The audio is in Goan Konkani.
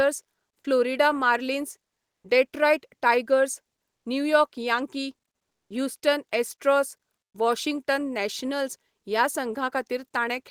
Florida Marlins, Detroit Tigers, New York Yankee, Houston Astros, Washington Nationals ह्या संघांखातीर ताणें